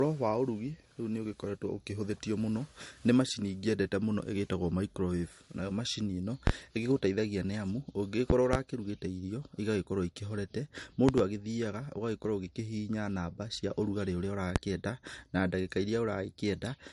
wa ũrugi rĩu nĩũgĩkoragwa ũkĩhuthĩtio mũno nĩ macini nyendete mũno ĩtagwo microwave, nayo macini ĩno nĩgũgũteithagia nĩamu ,ũngĩgĩkorwo ũrarugĩte irio ,igagĩkorwo ihorete, mũndũ agĩthiaga akahihinya namba cia ũrugarĩ na ndagĩka iria ũrakĩenda